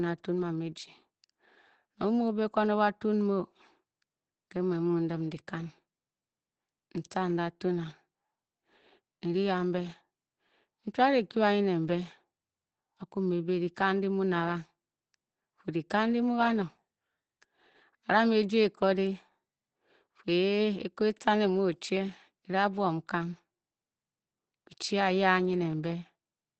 n-da tun mama ejii, nang o-o mu o-be kwan o-ba tuun meo nke më mmu n-din dyikan, n-tca n-da tun a. n-ni gambe. n-diuad e-kujiu anyi ne mbe ba kwu me e-bė dyikan di mu na gang? a-da me e-jia eko dê? n-fu eeh eko, e-tca nè mu oćhe, e-da buem nkan. Byi-chi aya anyi ne mbe,